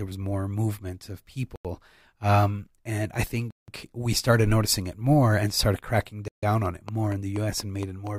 there was more movement of people. Um, and I think we started noticing it more and started cracking down on it more in the U.S. and made it more